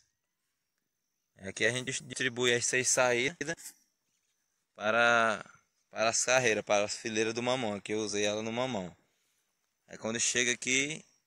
Aqui a gente distribui as seis saídas para, para as carreiras, para as fileiras do mamão, que eu usei ela no mamão. Aí quando chega aqui,